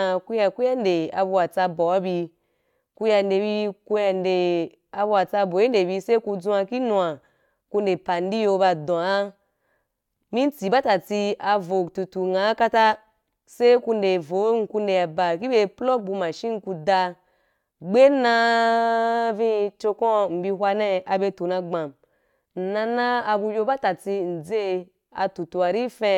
tan ku ya ku nde abu wa tsa aboa bi ku ya nde bi ku ya nde—abu wa tsa boi sai ku tsun ki nua ku nde pa kiyo ba asua minti ba tati avo tutu ngha kata sai ku nde avom ku nde ya ya ba khi be plouck bu machine ku da, gben na vin chi kwau in bi hwan nai a byei tu na ri gbam nnana abu yo ba tati mza a tutu wa ri fai.